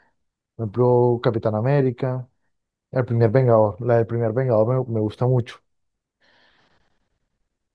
por ejemplo, Capitán América, El Primer Vengador, la del Primer Vengador me, me gusta mucho.